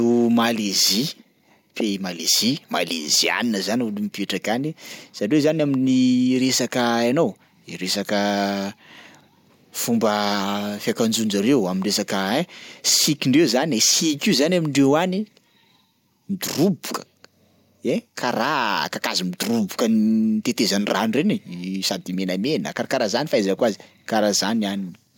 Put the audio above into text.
Malaizia, pays Malaizia, malaiziana zany olo mipetraka any, zareo zany amin'ny resaka hainao resaka fomba fiakanjon-jareo am'resaka hein! Sikindreo izany e, siky io zany amindreo any midoroboka ein karaha kakazo midoroboka m- tetezan'ny rano reny e sady menamena karakaraha zany ny fahaizako azy, karaha zany ny any.